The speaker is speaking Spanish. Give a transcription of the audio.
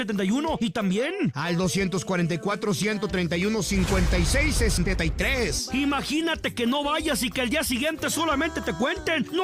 71 y también al 244 100 131 56 63. Imagínate que no vayas y que el día siguiente solamente te cuenten. No